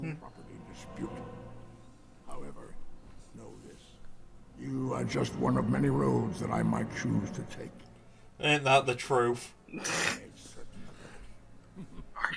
Property dispute. However, know this: you are just one of many roads that I might choose to take. Ain't that the truth? I